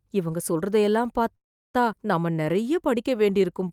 இவங்க சொல்றதைதெல்லாம் பார்த்த நம்ம நிறைய படிக்க வேண்டி இருக்கும்